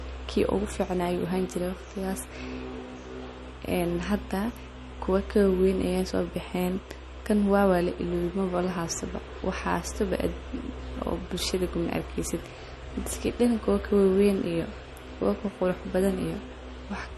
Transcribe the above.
, kii ugu finaa uu ahani jire waqtigas , wax hasto majiro kuwa waeyn aa sobexen . kan waba lailowe maba lahasto wax hasto majiro dadka dan kuwa kaweyn kaqurux badan iyo wax